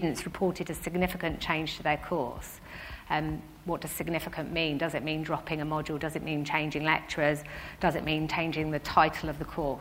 students reported a significant change to their course. Um, what does significant mean? Does it mean dropping a module? Does it mean changing lecturers? Does it mean changing the title of the course?